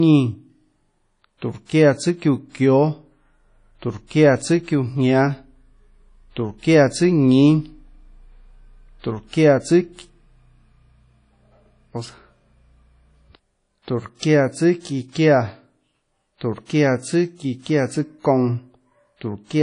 jñínã, tórå çiáã tsùâ çiúã çióâ, tórå çiáã tsùâ çiúãjñánâ, tórå çiáã tsùâ ñínâ, tórå çiáã tsùà, tórå çiáã tsùâ çíã çiáã, tórå çiáã tsùâ çíã çiáã tsùâ kounã, tórå çiáã